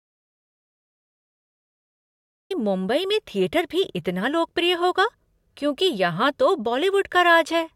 मुंबई में थिएटर भी इतना लोकप्रिय होगा क्योंकि यहाँ तो बॉलीवुड का राज है।